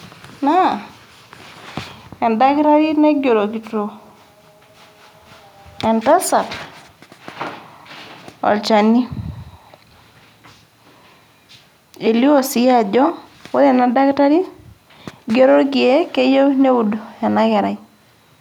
naa edakitari naigerokito entasat olchani. Elio si ajo ore enadakitari, igero irkeek keyieu neud enakerai.